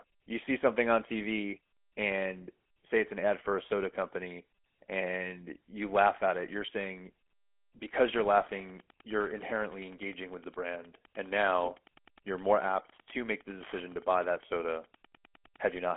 You see something on TV and say it's an ad for a soda company and you laugh at it. You're saying because you're laughing, you're inherently engaging with the brand. And now you're more apt to make the decision to buy that soda had you not